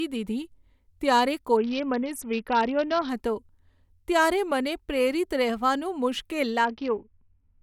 દીધી ત્યારે કોઈએ મને સ્વીકાર્યો ન હતો ત્યારે મને પ્રેરિત રહેવાનું મુશ્કેલ લાગ્યું.